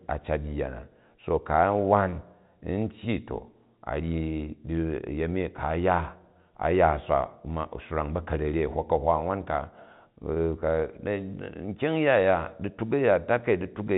a̱ cat yya nap ko ku a wai ni tyyi to a ryi a̱yenri ku̱ a̱ ya, aya u swa kama u swrang ba̱ka̱rere, u hok ka̱hwa nwan ka nkyang-ya a̱ya, dituk a̱ya, ɲtakai dituk